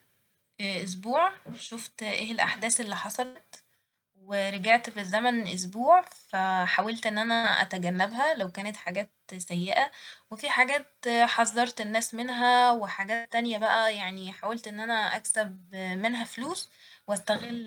أسبوع شفت ايه الأحداث اللي حصلت ورجعت في الزمن أسبوع فحاولت إن أنا أتجنبها لو كانت حاجات سيئة وفي حاجات حذرت الناس منها وحاجات تانية بقى يعني حاولت إن أنا أكسب منها فلوس وأستغل